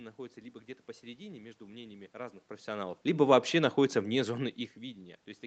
находится либо где-то посередине между мнениями разных профессионалов, либо вообще находится вне зоны их видения. То есть